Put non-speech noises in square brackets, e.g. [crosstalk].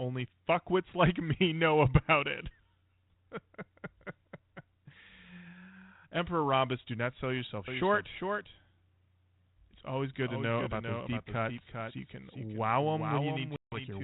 only fuckwits like [laughs] me know about it. [laughs] Emperor Rhombus, do not sell yourself short. It's always good to know about those deep cuts so you can wow them when you need like you're